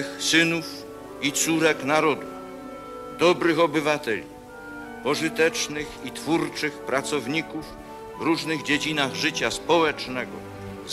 synów i córek narodu, dobrych obywateli, pożytecznych i twórczych pracowników w różnych dziedzinach życia społecznego,